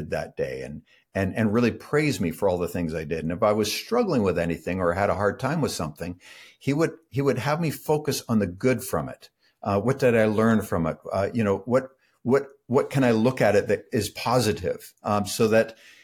that day and and and really praise me for all the things I did. And if I was struggling with anything or had a hard time with something, he would he would have me focus on the good from it. Uh, what did I learn from it? Uh, you know what what what can I look at it that is positive? Um, so that